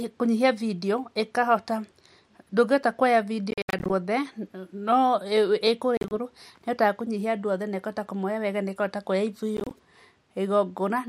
kũnyihia video ĩkahota, ndũngĩhota kũoya video ya andũ othe no ĩ kũrĩa igũrũ, nĩ ĩhotaga kũnyihia andũ othe na ĩkahota kũmaoya wega, na ĩkahota kũoya view ya igongoona,